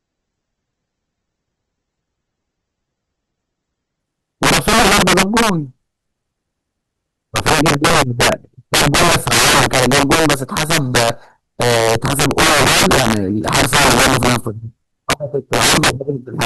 ورافينيا برضو جاب جون رافينيا جاب جون ده جاب جون بس هقول لك انا جاب جون بس اتحسب آه، اتحسب اون جول يعني الحارس هو اللي جابه في نفسه خبطت في العارضه وخبطت في